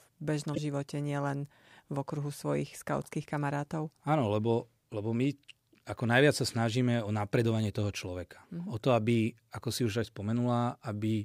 bežnom živote, nielen v okruhu svojich skautských kamarátov. Áno, lebo, lebo my ako najviac sa snažíme o napredovanie toho človeka. Mhm. O to, aby, ako si už aj spomenula, aby